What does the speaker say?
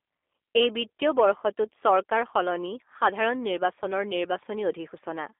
এই বিত্তীয় বৰ্ষটোত চৰকাৰ সলনি সাধাৰণ নিৰ্বাচনৰ নিৰ্বাচনী অধিসূচনা